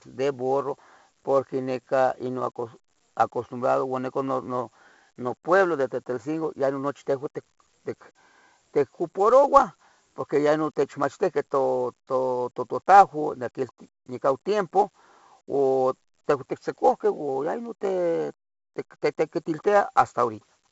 bourroh. porque, neco inu acos, acostrumbrado, uan neco no, no, nopueblo de Tetelcingo ya inun nochi tehuan, tic, tic. ticcoparouah, pohqui ye non techmachtihqueh, to, to,. tototahuanen naquel, necah oh tiempo oteuh, otictzicohqueh. uan ya inun, te, tic, tictequiteltiah hasta horitah